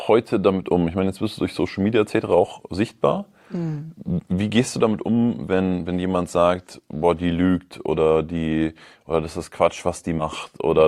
heute damit um? Ich meine, jetzt bist du durch Social Media etc. auch sichtbar. Hm. Wie gehst du damit um, wenn, wenn jemand sagt, boah, die lügt oder die oder das ist Quatsch, was die macht oder